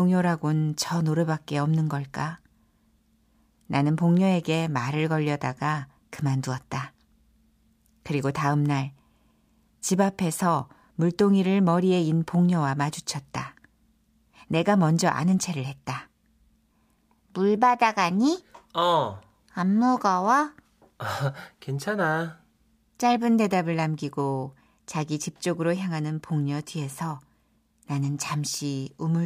동요라곤 저 노래밖에 없는 걸까? 나는 복녀에게 말을 걸려다가 그만두었다. 그리고 다음 날, 집 앞에서 물동이를 머리에 인 복녀와 마주쳤다. 내가 먼저 아는 채를 했다. 물 받아가니? 어. 안 무거워? 아, 괜찮아. 짧은 대답을 남기고 자기 집 쪽으로 향하는 복녀 뒤에서 나는 잠시